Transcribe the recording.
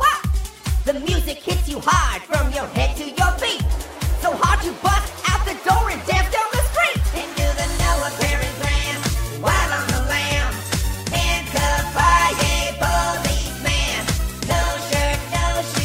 the music hits you hard from your head to your feet. So hard you bust out the door and dance down the street. Into the Noah Perry Graham, wild on the lam. Handcuffed by a policeman. No shirt, no